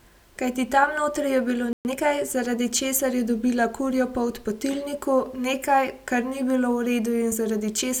Kajti tam notri je bilo nekaj, zaradi česar je dobila kurjo polt po tilniku, nekaj, kar ni bilo v redu in zaradi česar